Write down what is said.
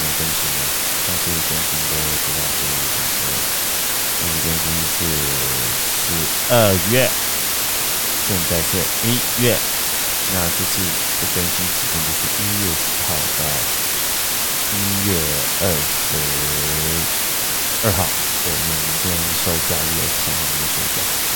没更新了，上次更新都不知道是什么时候了。上次更新是十二月，现在是一月，那这次的更新时间就是一月十号到一月二十二号。对，因为明天收假，一月二十三号明天收假。